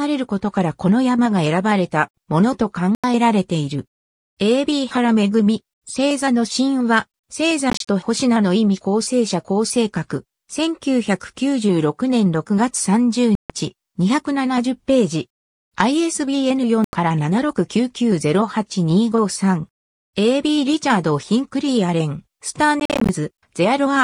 されることからこの山が選ばれたものと考えられている。AB 原恵、星座の神話、星座氏と星名の意味構成者構成格、1996年6月30日、270ページ。ISBN 4から769908253。AB リチャード・ヒンクリー・アレン、スターネームズ、ゼアロア